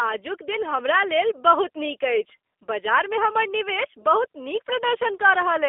आजुक दिन हमरा लेल बहुत नीक अछि , बजारमे हमर निवेश बहुत नीक प्रदर्शन कऽ रहल